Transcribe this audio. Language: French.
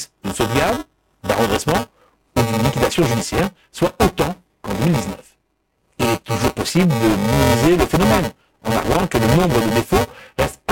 d'une sauvegarde, d'un redressement ou d'une liquidation judiciaire, soit autant qu'en 2019 il est toujours possible de minimiser le phénomène, en arguant que le nombre de défauts reste